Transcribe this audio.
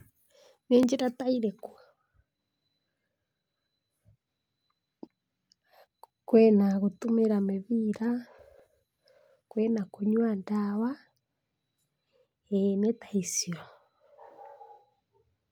nĩ njĩra ta irĩkũ? kwĩna gũtũmĩra mĩbira, kwĩna ndawa, ĩĩ nĩ ta icio ''.